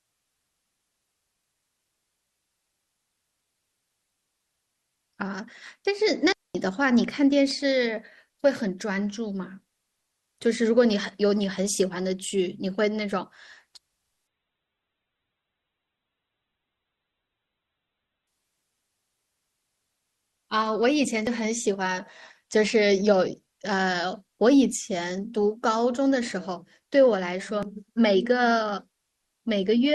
啊，但是那的话，你看电视会很专注吗？就是如果你很有你很喜欢的剧，你会那种啊，我以前就很喜欢，就是有呃，我以前读高中的时候，对我来说，每个每个月